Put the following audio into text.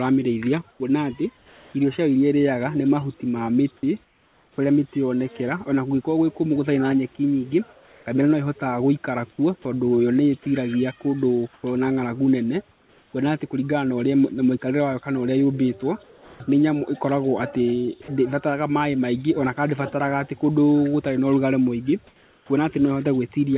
ũramĩrĩithia. Kuona atĩ irio ciayo irĩa ĩrĩaga nĩ mahuti ma mĩtĩ kũrĩa mĩtĩ yonekera, ona kũngĩkorwo gwĩ kũũmũ gũtarĩ na nyeki nyingĩ, ngamira no ĩhotaga gũikara kuo. Tondũ yo nĩ ĩhotaga gũikara kuo, tondũ yo nĩ ĩĩtiragia kũndũ kwĩna ng'aragu nene. Kuona atĩ kũringana na mũikarĩre wayo kana ũrĩa yũmbĩtwo nĩ nyamũ ĩkoragwo atĩ ndĩbataraga maĩ maingĩ ona kana ndĩbataraga atĩ kũndũ gũtarĩ na ũrugarĩ mũingĩ. Kuona atĩ no ĩhote gwĩtiria